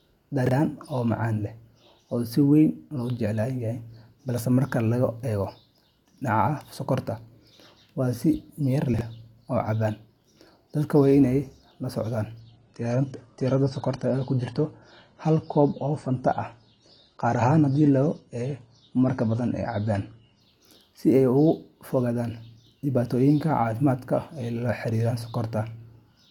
dhadhan macaan leh oo si weyn loo jecel yahay, balse marka laga eego dhinaca sonkorta, waa in si miyir leh loo cabaa. Dadka waa in ay la socdaan tirada sonkorta ee ku jirta hal koob oo Fantada ah, gaar ahaan haddii ay marar badan cabaan, si ay uga fogaadaan dhibaatooyinka caafimaad ee la xiriira sonkorta